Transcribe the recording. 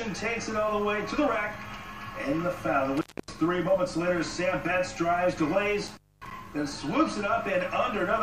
takes it all the way to the rack and the foul. The three moments later. Sam Betts drives, delays, then swoops it up and under another